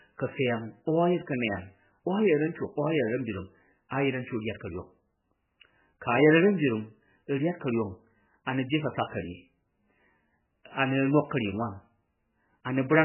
ka̱seyang au a̱yet ka̱neyang au a̱rcontyok au a̱yet a̱ranbyrng, a̱yet only ryat ka̱ryong. Ku a̱yet ara̱nbyoung a̱ryat ka̱ryong a na̱ byyi a̱tsatsak ka̱ryi, a̱nu nok ka̱ryi wan,